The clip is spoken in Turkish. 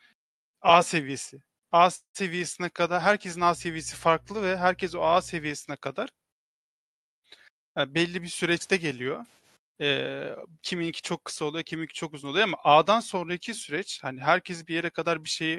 A seviyesi. A seviyesine kadar herkesin A seviyesi farklı ve herkes o A seviyesine kadar yani e, belli bir süreçte geliyor. E, kiminki çok kısa oluyor, kiminki çok uzun oluyor ama A'dan sonraki süreç hani herkes bir yere kadar bir şeyi